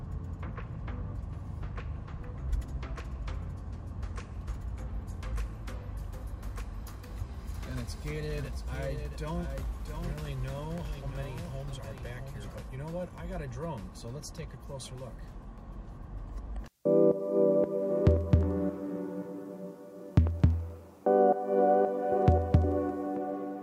And it's gated. I don't really know how many homes are back here, but you know what? I got a drone, so let's take a closer look.